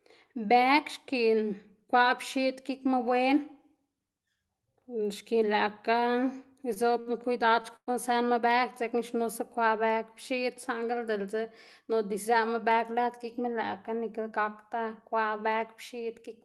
bëg xkiꞌn kwaꞌ pxiꞌd gikma wen xkiꞌn lëꞌkga izobma kwidad xkuꞌn sënma bëg dzekna xnuse kwaꞌ bëg pxiꞌd saꞌngl diꞌltse noꞌnda isëꞌma bëg lëd gikma lëꞌkga nikl gakda kwaꞌ bëg pxiꞌd gikma.